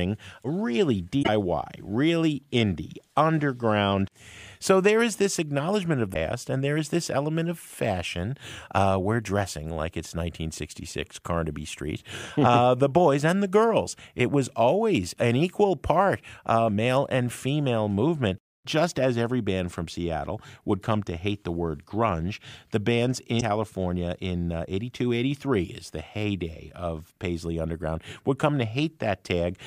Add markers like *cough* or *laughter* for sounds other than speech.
really DIY, really indie, underground. So there is this acknowledgement of past, and there is this element of fashion. Uh, we're dressing like it's 1966 Carnaby Street. *laughs* Uh, the boys and the girls. It was always an equal part uh, male and female movement. Just as every band from Seattle would come to hate the word grunge, the bands in California in uh, 82, 83 is the heyday of Paisley Underground, would come to hate that tag